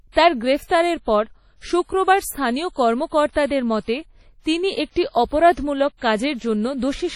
তার গ্রেফতারের পর, শুক্রবার স্থানীয় কর্মকর্তাদের মতে, তিনি একটি 'অপরাধমূলক কাজের' জন্য দোষী